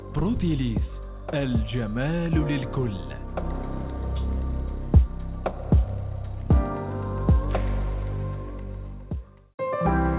بروتيليس الجمال للكل